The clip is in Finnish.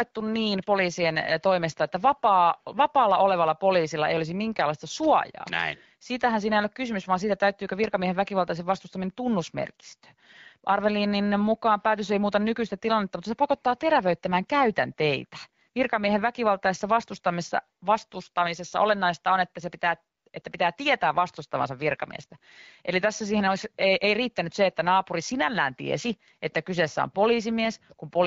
luettu niin poliisien eh, toimesta, että vapaa, vapaalla olevalla poliisilla ei olisi minkäänlaista suojaa. Näin. Siitähän siinä ei ole kysymys, vaan siitä täyttyykö virkamiehen väkivaltaisen vastustaminen tunnusmerkistö. Arvelinin mukaan päätös ei muuta nykyistä tilannetta, mutta se pakottaa terävöittämään käytänteitä. Virkamiehen väkivaltaisessa vastustamisessa, vastustamisessa olennaista on, että se pitää että pitää tietää vastustavansa virkamiestä. Eli tässä siihen olisi, ei, ei riittänyt se, että naapuri sinällään tiesi, että kyseessä on poliisimies, kun